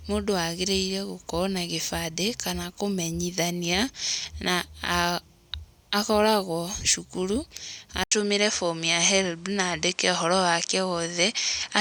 mũndũ agĩrĩire gũkorwo na gĩbandĩ, kana kũmenyithania akoragwo cukuru, atũmĩre form ya HELB na andĩke ũhoro wake wothe,